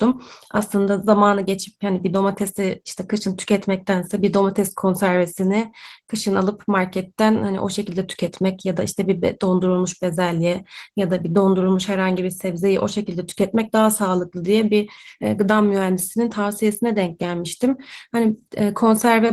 Aslında zamanı geçip yani bir domatesi işte kışın tüketmektense bir domates konservesini kışın alıp marketten hani o şekilde tüketmek ya da işte bir be- dondurulmuş bezelye ya da bir dondurulmuş herhangi bir sebzeyi o şekilde tüketmek daha sağlıklı diye bir e, gıda mühendisinin tavsiyesine denk gelmiştim. Hani e, konserve